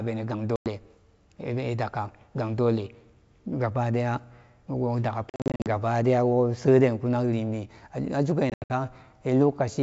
gang dole idakka gang dole gaba daya wori daka poogden gaba dayawo seden kunaglebi ajugeninka lokaciyan